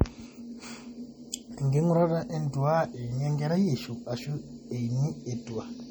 enking'urata etuaishu eini enkerai eishu aashu eini etua